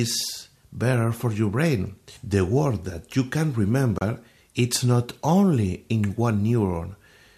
it's better for your brain. The word that you can remember it's not only in one neuron.